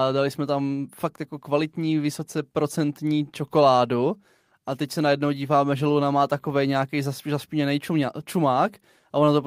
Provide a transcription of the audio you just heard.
dali jsme tam fakt jako kvalitní, vysoce procentní čokoládu a teď se najednou díváme, že Luna má takový nějaký zaspíněný čumák a ona to